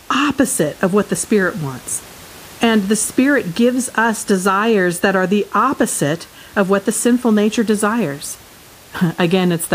opposite of what the Spirit wants. And the Spirit gives us desires that are the opposite of what the sinful nature desires. Again, it's